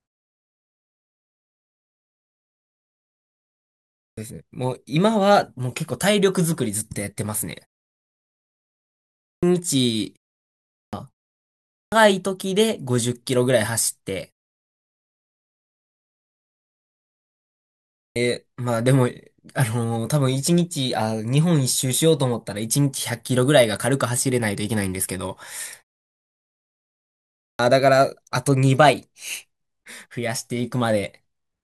ですね。もう今は、もう結構体力作りずっとやってますね。日、まあ、長い時で50キロぐらい走って、で、まあでも、あのー多分一日、あ、日本一周しようと思ったら一日100キロぐらいが軽く走れないといけないんですけど、だ、だから、あと2倍増やしていくまで。